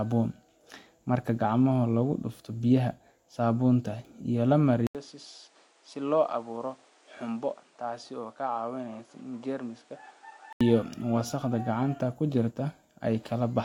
saabuun. Marka gacmaha lagu dhufto biyaha, saabuunta ayaa la mariyaa si loo abuuro xumbo, taas oo kaa caawinaysa in jeermiska iyo wasakhda gacanta ku jirta ay kala